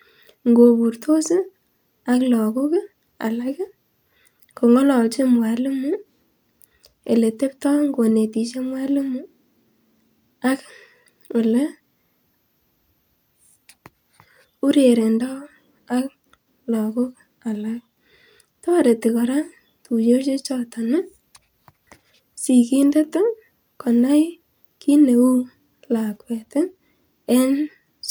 ngoburtos ih ak lakok alak kong'olonchin mwalimu eketeptoo konetishe mwalimu ak ole urerendoo ak lakok alak toreti kora tuiyoshek chuton ih sigindet konai kit neu lakwet en